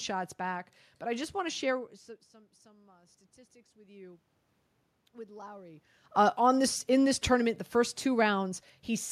shots back. But I just want to share some some, some uh, statistics with you with Lowry. Uh, on this in this tournament, the first two rounds, he's